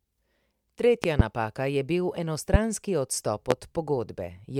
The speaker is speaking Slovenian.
Tretja napaka je bil enostranski odstop od pogodbe,